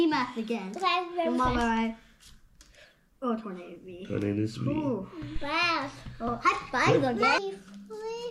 VMAX again. Okay, Mama, right? Oh, tornado V. Tornadus V. Ooh. Wow. Oh, high five again. Leaf, leaf,